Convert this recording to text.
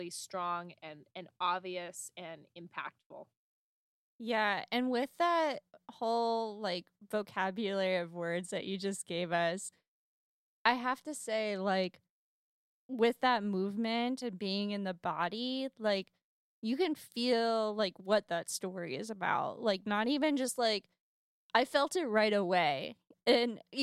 strong and and obvious and impactful. Yeah, and with that whole like vocabulary of words that you just gave us, I have to say like with that movement and being in the body, like you can feel like what that story is about. Like not even just like I felt it right away and